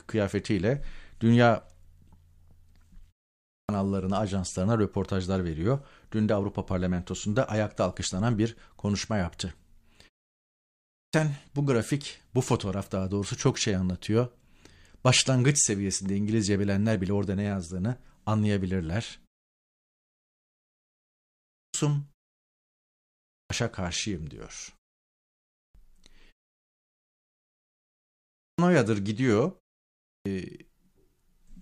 kıyafetiyle dünya kanallarına, ajanslarına röportajlar veriyor. Dün de Avrupa Parlamentosu'nda ayakta alkışlanan bir konuşma yaptı. Esasen bu grafik, bu fotoğraf daha doğrusu çok şey anlatıyor. Başlangıç seviyesinde İngilizce bilenler bile orada ne yazdığını anlayabilirler. Rusum savaşa karşıyım diyor. paranoyadır gidiyor.